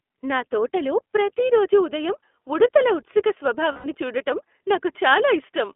నా తోటలో ప్రతి రోజూ ఉదయం ఉడుతల ఉత్సుక స్వభావాన్ని చూడటం నాకు చాలా ఇష్టం.